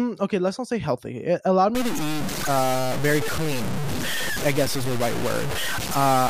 mm, okay let's not say healthy it allowed me to eat uh very clean i guess is the right word uh